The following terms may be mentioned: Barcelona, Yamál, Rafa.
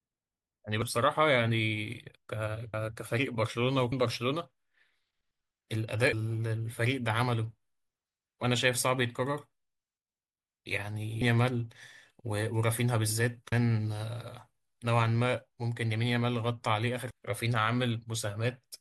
يعني بصراحة يعني ك... ك... كفريق برشلونة برشلونة الأداء اللي الفريق ده عمله وأنا شايف صعب يتكرر يعني يامال و... ورافينها بالذات كمان آه، نوعا ما ممكن يمين يامال غطى عليه آخر رافينها عامل مساهمات